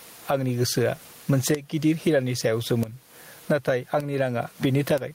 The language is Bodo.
आंनि गोसोआ मोनसे गिदिर हिरानि सायावसोमोन, नाथाय आंनि रांआ बेनि थाखाय